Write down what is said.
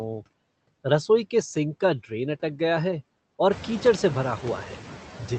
रसोई के सिंक का ड्रेन अटक गया है और कीचड़ से भरा हुआ है